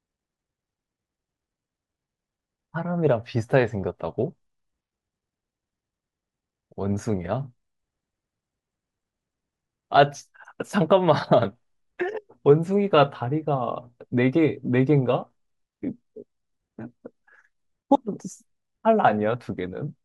사람이랑 비슷하게 생겼다고? 원숭이야? 아, 지- 잠깐만. 원숭이가 다리가 네 개, 네 개인가? 팔 아니야, 두 개는?